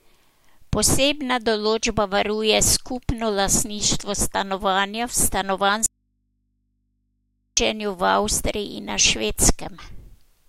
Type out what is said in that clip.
Posebna določba varuje skupno lastništvo stanovanja v stanovanjskem združenju v Avstriji in na Švedskem.